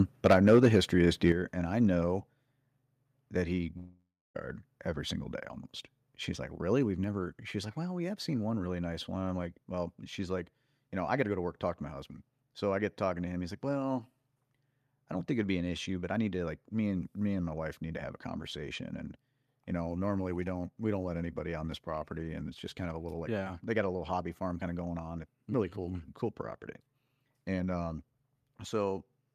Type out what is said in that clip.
but I know the history of this deer and I know that he yard every single day almost. She's like, really? We've never, she's like, well, we have seen one really nice one. I'm like, well, she's like, you know, I got to go to work, talk to my husband. So I get talking to him. He's like, well, I don't think it'd be an issue, but I need to like me and me and my wife need to have a conversation. And you know, normally we don't we don't let anybody on this property, and it's just kind of a little like yeah. they got a little hobby farm kind of going on. Mm-hmm. Really cool, cool property. And um, so